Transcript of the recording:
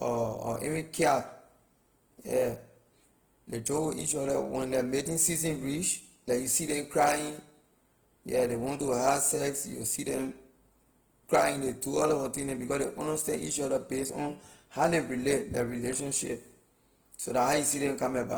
even cat yeah ley joke with each other when leh mating season reach like you see them crying yeah ley want to have sex you will see them crying ley do all lot of thing neh because ley understand each other base on how ley relate la relationship so la how you see them come